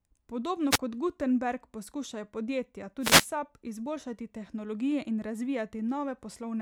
Podobno kot Gutenberg poskušajo podjetja, tudi Sap, izboljšati tehnologije in razvijati nove poslovne